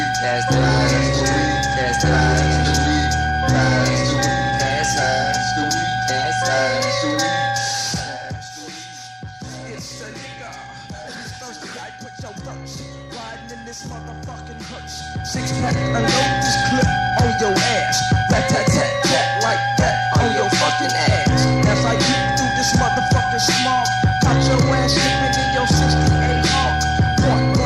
That's the That's the That's the That's the That's the It's a nigga. Who's I put your thirst. Riding in this motherfucking hutch. Six pack, unload this clip on your ass. Rat